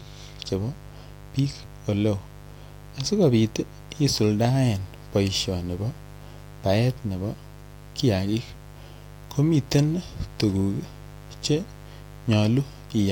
sobonwekab bik oleo asi kobit isuldoen boisioni bo baet nebo kiagik komiten tuguk Che nyolu